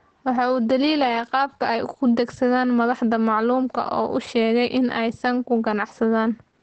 Waxa uu dhaliilay qaabka ay u adeegsadaan madaxda maamulka oo uu sheegay in aysan ku qanacsanayn.